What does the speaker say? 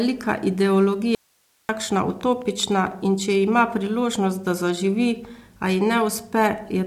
velika ideologija, takšna utopična, in če ima priložnost, da zaživi, a ji ne uspe, je